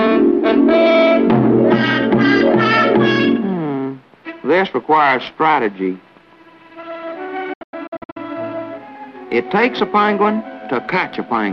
Hmm. This requires strategy. It takes a penguin to catch a penguin.